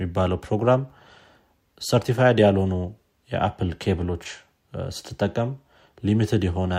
የሚባለው ፕሮግራም ሰርቲፋይድ ያልሆኑ የአፕል ኬብሎች uh, ስትጠቀም ሊሚትድ የሆነ